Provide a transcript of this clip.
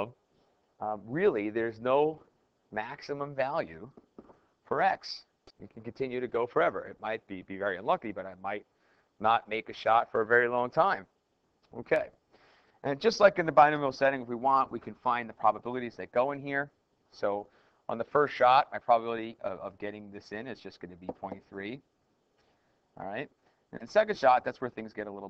um, really, there's no maximum value for x. It can continue to go forever. It might be, be very unlucky, but I might not make a shot for a very long time. Okay. And just like in the binomial setting, if we want, we can find the probabilities that go in here. So on the first shot, my probability of, of getting this in is just going to be 0.3. All right. And the second shot, that's where things get a little